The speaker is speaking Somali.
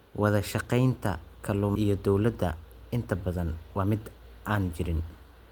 Wadashaqeynta kalluumeysatada iyo dowladda inta badan waa mid aan jirin.